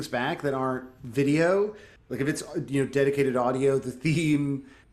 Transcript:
back that aren't video, like if it's you know dedicated audio, the theme,